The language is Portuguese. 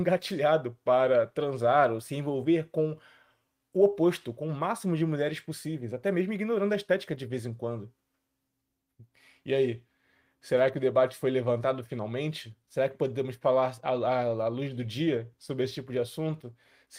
engatilhado para transar ou se envolver com o oposto, com o máximo de mulheres possíveis, até mesmo ignorando a estética de vez em quando. E aí? Será que o debate foi levantado finalmente? Será que podemos falar à, à, à luz do dia sobre esse tipo de assunto, sem